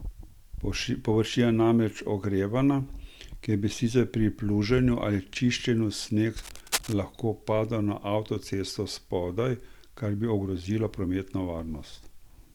Površina je namreč ogrevana, ker bi sicer pri pluženju ali čiščenju sneg lahko padal na avtocesto spodaj kar bi ogrozilo prometno varnost.